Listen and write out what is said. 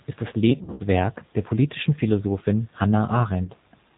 ist das Leben und Werk der politischen Philosophin Hannah Arendt.